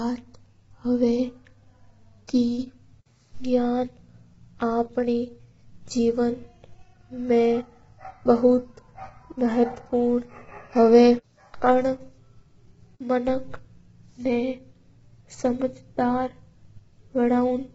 गयान आप ना जीवन मा बौत काम आवा और गयान मनक ना समझदार बनावना